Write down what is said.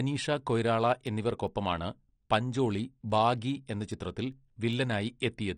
മനീഷ കൊയ്രാള എന്നിവർക്കൊപ്പമാണ് പഞ്ചോളി, 'ബാഗി' എന്ന ചിത്രത്തിൽ വില്ലനായി എത്തിയത്.